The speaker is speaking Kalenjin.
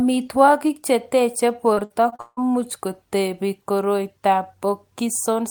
Amitwogik che teche borto komuch kotebe koroitoab Parkinsons